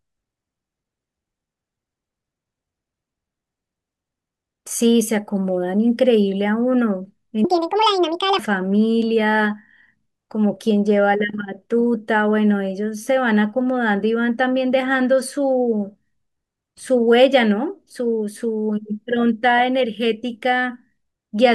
sí, se acomodan increíble a uno, entienden como la dinámica de la familia, como quién lleva la batuta, bueno, ellos se van acomodando y van también dejando su su huella, ¿no? Su, su impronta energética y